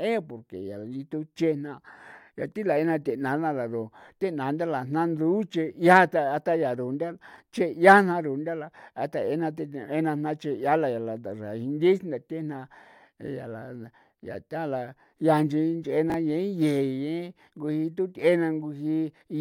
n'e porque yaa thu che jna ya thi la ena thena na la ru thena na nda la jna nduche 'ia ta a ta ya runde che' 'ia na runde la a taena the' ne ena jna che' 'ia la ya la taxra jin ndisne thejna e ya la ya ta la ya nchi nch'ena ye iyen yen nguji thu th'ena nguji